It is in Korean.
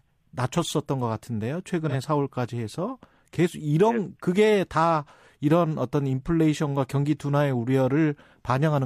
낮췄었던 것 같은데요. 최근에 4월까지 해서 계속 이런 네. 그게 다 이런 어떤 인플레이션과 경기 둔화의 우려를 반영하는